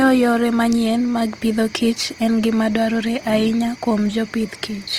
yore manyien mag Agriculture and Food en gima dwarore ahinya kuom jopith kich.